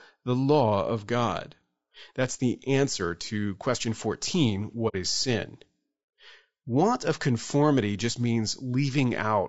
the law of God. That's the answer to question 14 what is sin? Want of conformity just means leaving out